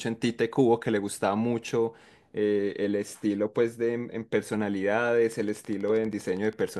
en Tite Kubo que le gustaba mucho eh, el estilo pues de, en en personalidades, el estilo en diseño de